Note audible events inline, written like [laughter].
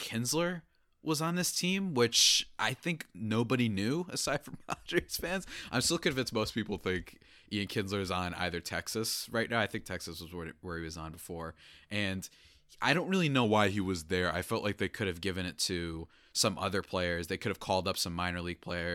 Kinsler was on this team, which I think nobody knew [laughs] aside from [laughs] Padres fans. I'm still convinced most people think Ian Kinsler is on either Texas right now. I think Texas was where, where he was on before. And I don't really know why he was there. I felt like they could have given it to some other players. They could have called up some minor league players.